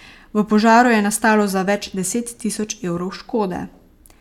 V požaru je nastalo za več deset tisoč evrov škode.